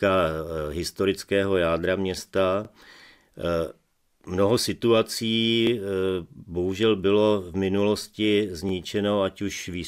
historického jádra města. Eh, mnoho situací eh, bohužel bylo v minulosti zničeno, ať už